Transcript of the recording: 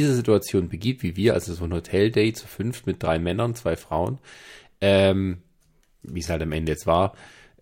diese Situation begibt, wie wir, also so ein hotel day zu fünf mit drei Männern, zwei Frauen, ähm, wie es halt am Ende jetzt war,